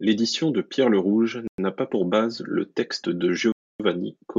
L'édition de Pierre Le Rouge n'a pas pour base le texte de Giovanni